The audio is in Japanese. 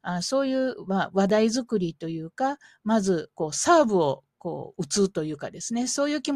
あそういう、まあ、話題作りというか、まず、こう、サーブをこう、打つというかですね、そういう気